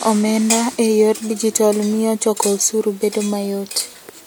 omenda e yor digital miyo choko osuru bedo mayot.